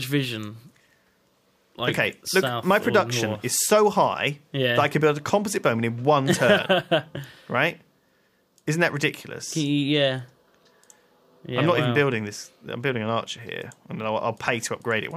vision like okay, look, my production is so high yeah. that I could build a composite bowman in one turn. right? Isn't that ridiculous? Yeah. yeah I'm not even building this. I'm building an archer here, and I'll, I'll pay to upgrade it